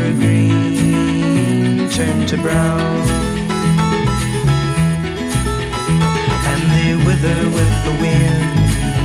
green turn to brown. And they wither with the wind,